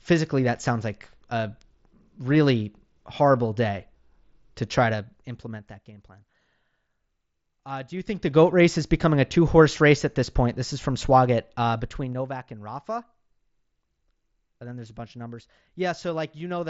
physically that sounds like a really horrible day to try to implement that game plan. Uh, do you think the goat race is becoming a two horse race at this point? This is from Swaggett uh, between Novak and Rafa. And then there's a bunch of numbers. Yeah, so like you know that